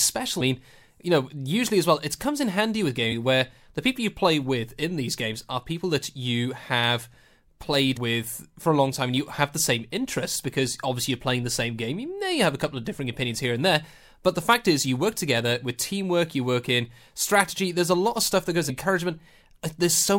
special. mean, you know, usually as well, it comes in handy with gaming where the people you play with in these games are people that you have played with for a long time and you have the same interests because obviously you're playing the same game. You may have a couple of differing opinions here and there, but the fact is you work together with teamwork, you work in strategy. There's a lot of stuff that goes encouragement. Uh, there's so